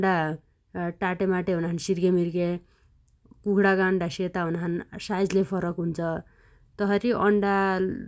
टाटेमाटे हुनाछन् सिर्गेमिर्गे । कुखुणागा अण्डा सेता हुनाछन् । साइज लै फरक हुन्छ । तसरी अण्डालै